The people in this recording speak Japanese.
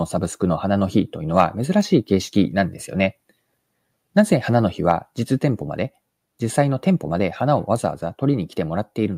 サブスクの花の日というのは珍しい形式なんですよね。なぜ花の日は実店舗まで、実際の店舗まで花をわざわざ取りに来てもらっている